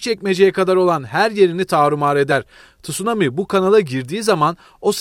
çekmeceye kadar olan her yerini tarumar eder. Tsunami bu kanala girdiği zaman o